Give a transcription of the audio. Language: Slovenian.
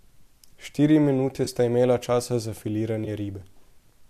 Štiri minute sta imela časa za filiranje ribe.